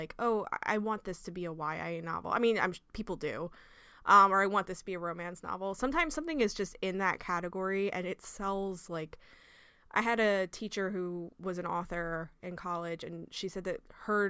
like, "Oh, I want this to be a YA novel." I mean, I'm people do. Um, or I want this to be a romance novel. Sometimes something is just in that category and it sells like I had a teacher who was an author in college, and she said that her